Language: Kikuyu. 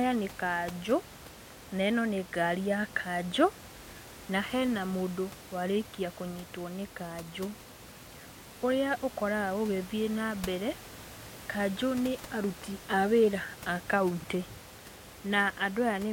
aya nĩ kanjũ, na ĩno nĩ ngari ya kanjũ, na hena mũndũ warĩkia kũnyitwo nĩ kanjũ. Ũrĩa ũkoraga gũgĩthiĩ nambere, kanjũ nĩ aruti a wĩra a kauntĩ, na andũ aya